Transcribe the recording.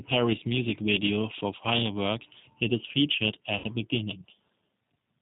Perry's music video for "Firework", it is featured at the beginning.